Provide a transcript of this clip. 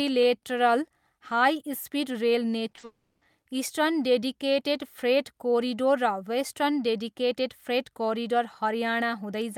quadrilateral high speed rail network, eastern dedicated freight corridor र western dedicated freight corridor Haryana हुँदै